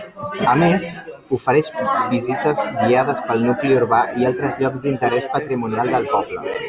A més, ofereix visites guiades pel nucli urbà i altres llocs d'interès patrimonial del poble.